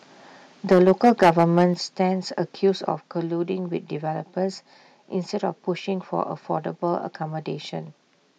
the local government stands accused of colluding with developers instead of pushing for affordable accommodation